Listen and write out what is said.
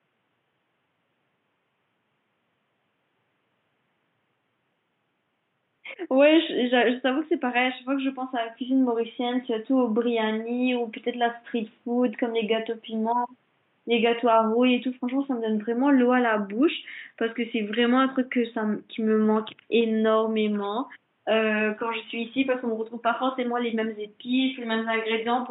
Ouais, je, je- je t'avoue que c'est pareil. À chaque fois que je pense à la cuisine mauricienne, surtout au biryani ou peut-être la street food, comme les gâteaux piments, les gâteaux à rouille et tout, franchement, ça me donne vraiment l'eau à la bouche parce que c'est vraiment un truc que ça, me- qui me manque énormément euh, quand je suis ici parce qu'on ne retrouve pas forcément les mêmes épices, les mêmes ingrédients pour